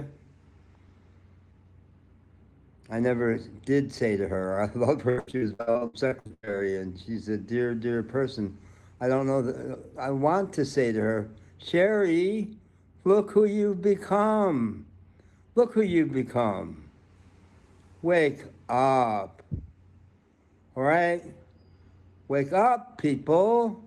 I never did say to her, I love her. She was my old secretary, and she's a dear, dear person. I don't know, I want to say to her, Sherry, look who you've become. Look who you've become. Wake up. All right? Wake up, people.